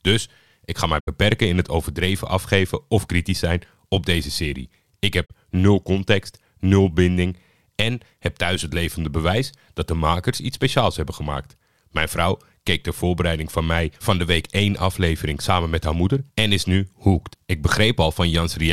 Dus ik ga mij beperken in het overdreven afgeven of kritisch zijn op deze serie. Ik heb nul context, nul binding en heb thuis het levende bewijs dat de makers iets speciaals hebben gemaakt. Mijn vrouw keek de voorbereiding van mij van de week 1 aflevering samen met haar moeder en is nu hooked. Ik begreep al van Jans